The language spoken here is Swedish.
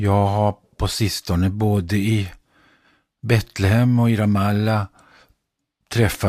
Jag har på sistone både i Betlehem och i Ramallah träffat